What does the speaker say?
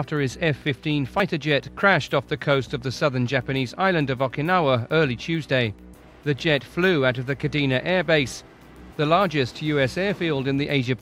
after his F 15 fighter jet crashed off the coast of the southern Japanese island of Okinawa early Tuesday. The jet flew out of the Kadena Air Base, the largest U.S. airfield in the Asia